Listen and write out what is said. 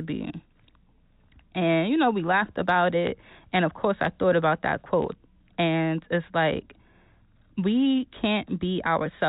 be. And, you know, we laughed about it. And of course, I thought about that quote. And it's like, we can't be ourselves